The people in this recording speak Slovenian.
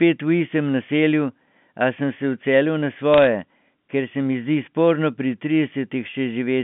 spet v istem naselju, a sem se odselil na svoje, ker se mi zdi sporno pri tridesetih še živeti